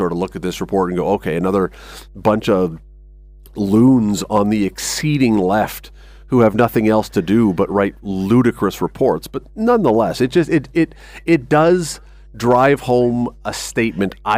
sort of look at this report and go, "Okay, another bunch of loons on the exceeding left who have nothing else to do but write ludicrous reports." But nonetheless, it just it it it does drive home a statement I